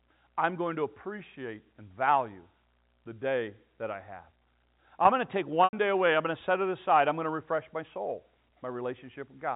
I'm going to appreciate and value the day that I have. I'm going to take one day away. I'm going to set it aside. I'm going to refresh my soul, my relationship with God.